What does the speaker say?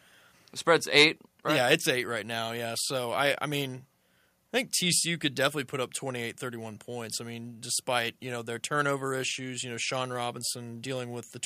the spread's 8, right? Yeah, it's 8 right now. Yeah. So I I mean, I think TCU could definitely put up 28 31 points. I mean, despite, you know, their turnover issues, you know, Shawn Robinson dealing with the